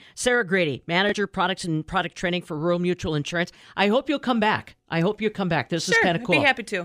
Sarah Grady, Manager Products and Product Training for Rural Mutual Insurance. I hope you'll come back. I hope you come back. This sure, is kind of cool. I'd be happy to.